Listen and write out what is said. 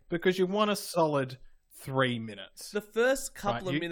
because you want a solid three minutes. The first couple right, of you,